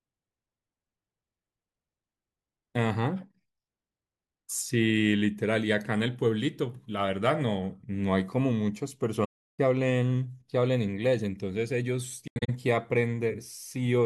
Ajá, Sí, literal. Y acá en el pueblito, la verdad, no, no hay como muchas personas que hablen, que hablen inglés. Entonces ellos tienen que aprender sí o